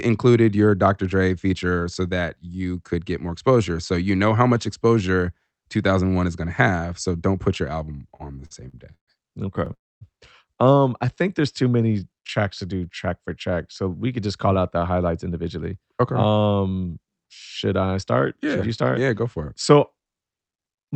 included your Dr. Dre feature so that you could get more exposure. So you know how much exposure 2001 is going to have. So don't put your album on the same day. Okay. Um, I think there's too many tracks to do track for track, so we could just call out the highlights individually. Okay. Um, should I start? Yeah. Should you start? Yeah, go for it. So